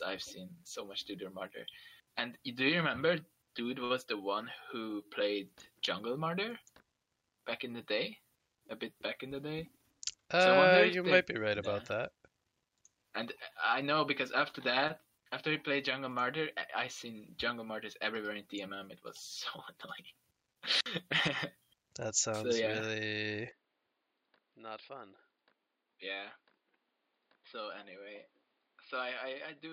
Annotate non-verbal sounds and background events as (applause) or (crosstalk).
I've seen so much Duder martyr. And do you remember Dude was the one who played jungle martyr back in the day, a bit back in the day? Uh, so you they... might be right about that. And I know because after that, after we played Jungle Martyr, I, seen Jungle Martyrs everywhere in DMM. It was (laughs) so annoying. (laughs) that sounds so, yeah. really not fun. Yeah. So anyway, so I, I, I do